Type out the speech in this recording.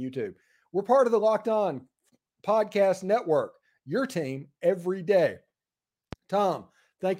YouTube. We're part of the Locked On Podcast Network, your team every day. Tom, Thank